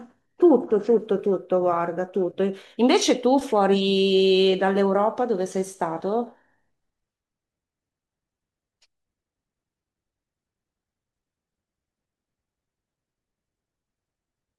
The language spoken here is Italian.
tutto, tutto, tutto, guarda, tutto. Invece tu fuori dall'Europa dove sei stato?